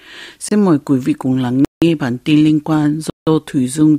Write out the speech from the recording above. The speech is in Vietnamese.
Xin mời quý vị cùng lắng nghe bản tin liên quan do Thủy Dung